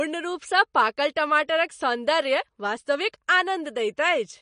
पूर्ण रूपसँ पाकल टमाटरक सौन्दर्य वास्तविक आनन्द दैत अछि।